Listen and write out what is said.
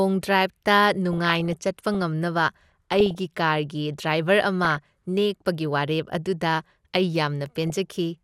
ꯗ꯭ꯔꯥꯏꯕꯇ ꯅꯨꯡꯉꯥꯏꯅ ꯆꯠꯄ ꯉꯝꯅꯕ ꯑꯩꯒꯤ ꯀꯥꯔꯒꯤ ꯗ꯭ꯔꯥꯏꯕꯔ ꯑꯃ ꯅꯦꯛꯄꯒꯤ ꯋꯥꯔꯦꯞ ꯑꯗꯨꯗ ꯑꯩ ꯌꯥꯝꯅ ꯄꯦꯟꯖꯈꯤ ꯫